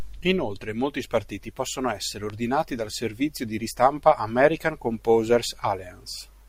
Inoltre, molti spartiti possono essere ordinati dal servizio di ristampa American Composers Alliance.